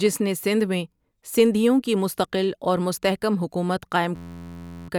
جس نے سندھ میں سندھیوں کی مستقل اور مستحکم حکومت قائم